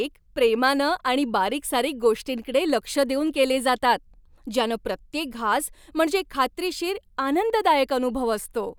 प्रेमानं आणि बारीकसारीक गोष्टींकडे लक्ष देऊन केले जातात, ज्यानं प्रत्येक घास म्हणजे खात्रीशीर आनंददायक अनुभव असतो.